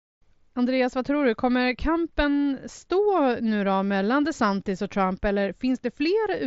Andreas, vad tror du? Kommer kampen stå nu då mellan DeSantis och Trump eller finns det fler